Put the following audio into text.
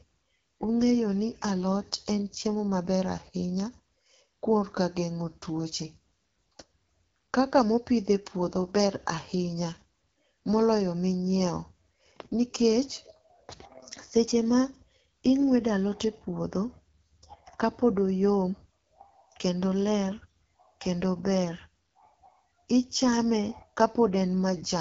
ung'eyo ni alot en chiemo maber ahinya kuom ka geng'o tuoche. Kaka mopidh e puodho ber ahinya moloyo minyiew. Nikech seche ma ing'uedo alot e puodho ka pod oyom kendo oler kendo ober, ichame ka pod en majan